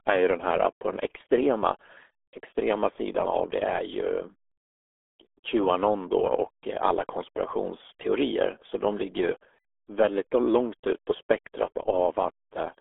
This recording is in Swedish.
är ju den här eh, på den extrema, extrema sidan av det är ju Qanon då och eh, alla konspirationsteorier, så de ligger ju väldigt långt ut på spektrat av att eh,